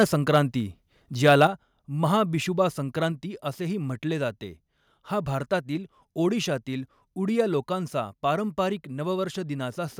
संक्रांती, ज्याला महाबिशुबा संक्रांती असेही म्हटले जाते, हा भारतातील ओडिशातील उडिया लोकांचा पारंपरिक नववर्षदिनाचा